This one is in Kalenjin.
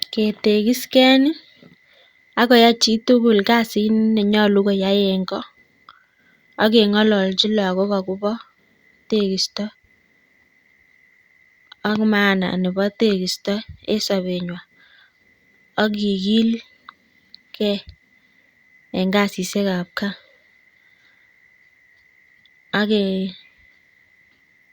Ketekisken ak koyai cchitugul kasiit nenyolu koyaa en goo. Ak kengololchi logook akobo tegistoo ak komonutiet ab tekistoo en sobenywan ak kigil gee en kasisiek ab gaa.